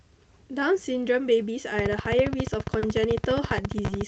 Down Syndrome babies are at higher race of congenital heart diseases